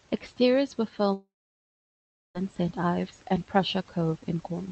Exteriors were filmed Saint Ives and Prussia Cove in Cornwall.